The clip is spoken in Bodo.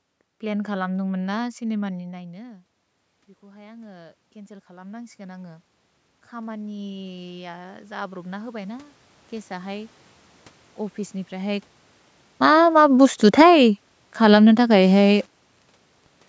प्लेन् खलम् नुन्ग्मन सिनेमनि नैन। भिकु है अन्ग् केन्त्सेल् खलम् नन्ग् सिग नन्ग् खमनि जाब्रुब् न होबेइन। केस है, ओफिस् नि प्रए है। मा मा बुसुत् है, खलम् नन्त कै है।